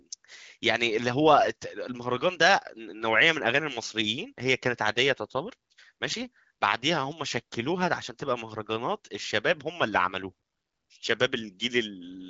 يعني اللي هو الت- المهرجان ده ن- نوعيه من اغاني المصريين هي كانت عاديه تعتبر ماشي بعديها هم شكلوها عشان تبقى مهرجانات الشباب هم اللي عملوها شباب الجيل اللي